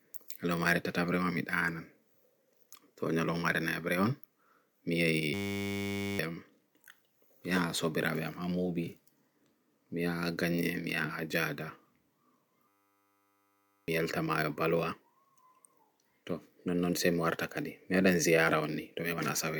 nyalomaare tataɓre ma mi ɗaanan nyalomaa re nayaɓre on se mi yaha Muɓi mi yaha ganye mi yaha jaɗa mi yalta mayo ɓalwa to nonno se mi warta kaɗi mi waɗan ziyaara on ni to mi heɓan asawere